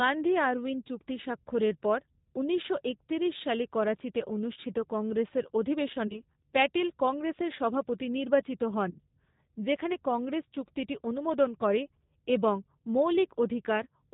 Gandhi Irwin চুক্তি স্বাক্ষরের পর, ঊনিশশো একতিরিশ সালে করাচিতে অনুষ্ঠিত কংগ্রেসের অধিবেশনে প্যাটেল কংগ্রেসের সভাপতি নির্বাচিত হন, যেখানে কংগ্রেস চুক্তিটি অনুমোদন করে এবং মৌলিক অধিকার